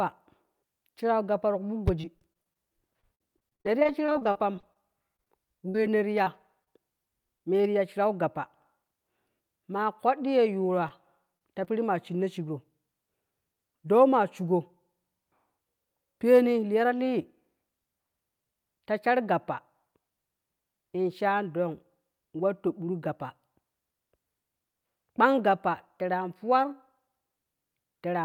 shirau gappa tiku buk goji, neti ya shirau gappama wee neti ya meti ya shirau gappa, maa koddi ye yuwaa ti piri maa shinno shigro, doo maa shugo peeni liyoro lii, ta shar gappa in shan dong in war tobboru gappa, kpan gappa tere an tuwat, tere